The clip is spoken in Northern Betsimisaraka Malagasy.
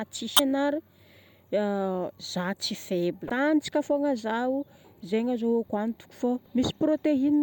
tsisy hena ary, za tsy faible, matanjaka fogna zaho. Zegny azahoako antoko fô misy protéine